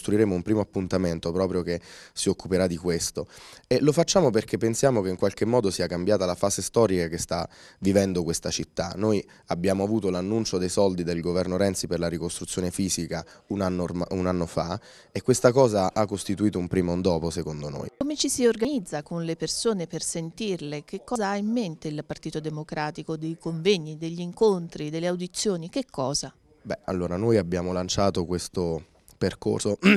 costruiremo un primo appuntamento proprio che si occuperà di questo e lo facciamo perché pensiamo che in qualche modo sia cambiata la fase storica che sta vivendo questa città. Noi abbiamo avuto l'annuncio dei soldi del governo Renzi per la ricostruzione fisica un anno, un anno fa e questa cosa ha costituito un primo e un dopo secondo noi. Come ci si organizza con le persone per sentirle? Che cosa ha in mente il Partito Democratico? Dei convegni, degli incontri, delle audizioni? Che cosa? Beh, allora noi abbiamo lanciato questo percorso